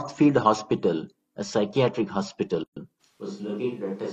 Northfield Hospital, a psychiatric hospital, was located at Tessal